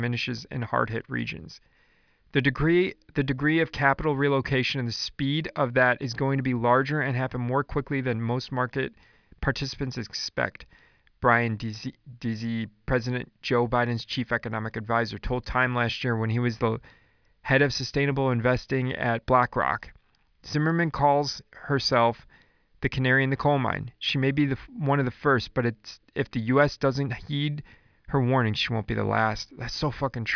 diminishes in hard-hit regions. The degree, the degree of capital relocation and the speed of that is going to be larger and happen more quickly than most market participants expect. Brian Deese, President Joe Biden's chief economic advisor, told Time last year when he was the head of sustainable investing at BlackRock. Zimmerman calls herself the canary in the coal mine. She may be the, one of the first, but if the U.S. doesn't heed her warning, she won't be the last. That's so fucking